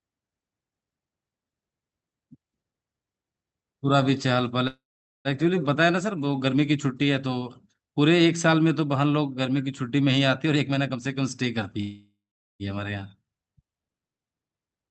पूरा भी चहल पहल है। एक्चुअली बताया ना सर वो गर्मी की छुट्टी है तो पूरे एक साल में तो बहन लोग गर्मी की छुट्टी में ही आती है और एक महीना कम से कम स्टे करती है हमारे यहाँ